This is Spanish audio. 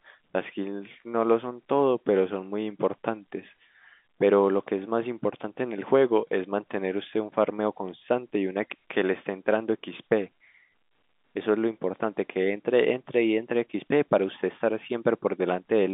las kills no lo son todo, pero son muy importantes. Pero lo que es más importante en el juego es mantener usted un farmeo constante y una que que le esté entrando XP. Eso es lo importante, que entre, entre y entre XP para usted estar siempre por delante del